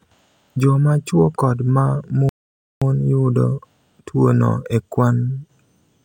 Joma chwo kod ma mon yudo tuwono e kwan